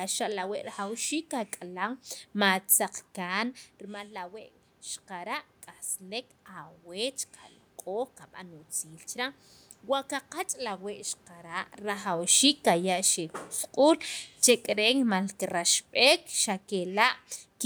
kaxa' la wee' rajawxiik qak'alan ma tzaq kaan rimal la wee' xaqara' k'aslek aweech qaloq'oj kab'an utziil chiran wa qaqach' awee' xaqara' rajawxiik qaya' chixe' jun suq'uul chek'eren rimal kiraxb'ek xa'kela'